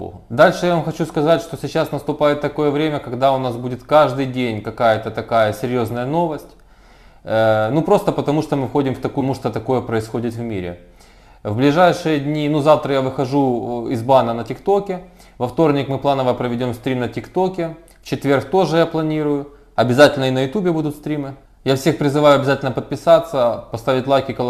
богу. Дальше я вам хочу сказать, что сейчас наступает такое время, когда у нас будет каждый день какая-то такая серьезная новость. Э, ну просто потому, что мы входим в такую потому, что такое происходит в мире. В ближайшие дни, ну завтра я выхожу э, из бана на ТикТоке, во вторник мы планово проведем стрим на ТикТоке, в четверг тоже я планирую, обязательно и на Ютубе будут стримы. Я всех призываю обязательно подписаться, поставить лайк и